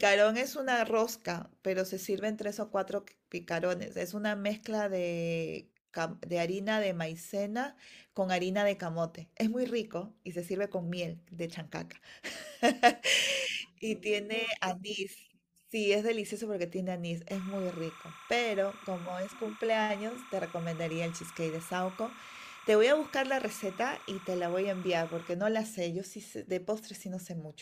picarón es una rosca, pero se sirven tres o cuatro qu- picarones. Es una mezcla de, cam- de harina de maicena con harina de camote. Es muy rico y se sirve con miel de chancaca. Y tiene anís. Sí, es delicioso porque tiene anís. Es muy rico. Pero como es cumpleaños, te recomendaría el cheesecake de Sauco. Te voy a buscar la receta y te la voy a enviar porque no la sé. Yo sí sé- de postres sí no sé mucho.